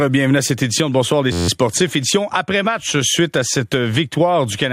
Bienvenue à cette édition de Bonsoir des sportifs, édition après-match suite à cette victoire du